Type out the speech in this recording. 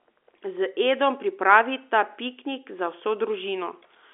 Z Edom pripravita piknik za vso družino.